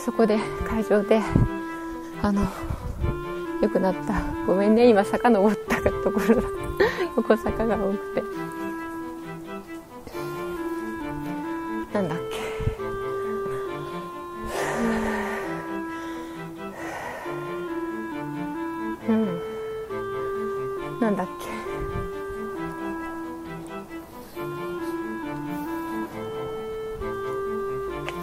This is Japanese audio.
そこで会場であの良くなったごめんね今坂登ったところが横坂が多くて。